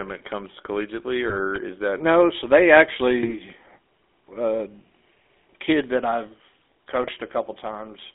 tournament comes collegiately, or is that no? So they actually, uh, kid that I've coached a couple times,